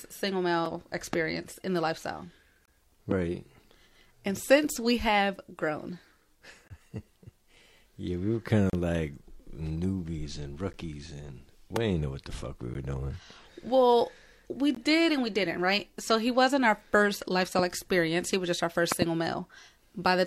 single male experience in the lifestyle. Right. And since we have grown. yeah, we were kind of like newbies and rookies, and we didn't know what the fuck we were doing. Well, we did and we didn't, right? So he wasn't our first lifestyle experience. He was just our first single male. By the